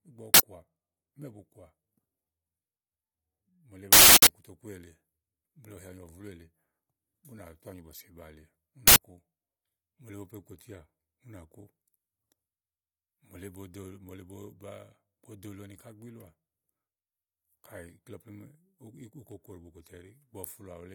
ɔwɛ kòà, mòole batuà nyo kotokù èle blɛ̀ɛ ɔrlù èle, mòole bopo ìkpòtià mòole boɖo òlo ni kà gbi ìlɔà. Ígbɔ ɔwɛ floà wu lé, ɔwɛ woà ulé